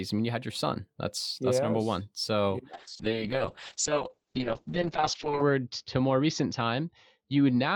I mean, you had your son. That's that's yes. number one. So yes. there you go. So you know, then fast forward to more recent time, you would now